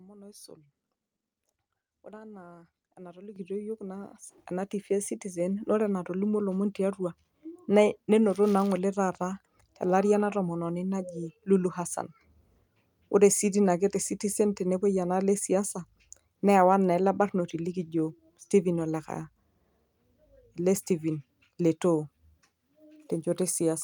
lomom oisul, ore enaa tolikitio yiook ena citizen ore enaa etolimuo lomom tiatua nne nenoto naa lomon ngole taata tele aari ena tomononi naji Lulu hassana. Ore si teina kiti sitizen tenepuoi enaalo esiasa neewa naa ele mbarnoti oji likijo Stephen ole kaa ele stephen letoo te nchoto e siasa.